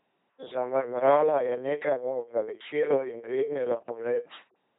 Zamrmrala je nekaj v opravičilo in dvignila pogled.